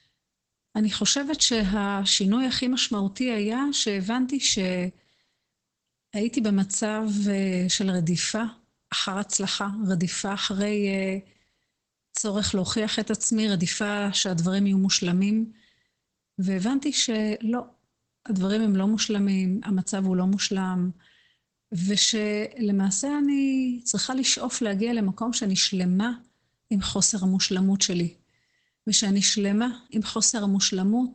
אני חושבת שהשינוי הכי משמעותי היה שהבנתי שהייתי במצב אה, של רדיפה אחר הצלחה, רדיפה אחרי uh, צורך להוכיח את עצמי, רדיפה שהדברים יהיו מושלמים. והבנתי שלא, הדברים הם לא מושלמים, המצב הוא לא מושלם, ושלמעשה אני צריכה לשאוף להגיע למקום שאני שלמה עם חוסר המושלמות שלי, ושאני שלמה עם חוסר המושלמות